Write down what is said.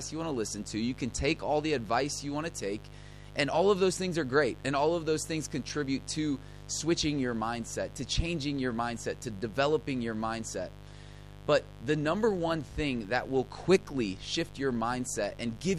you want to listen to, you can take all the advice you want to take. And all of those things are great. And all of those things contribute to switching your mindset, to changing your mindset, to developing your mindset. But the number one thing that will quickly shift your mindset and give